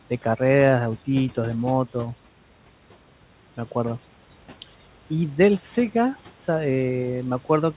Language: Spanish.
de carreras, de autitos, de moto, me acuerdo. Y del Sega, sa- eh, me acuerdo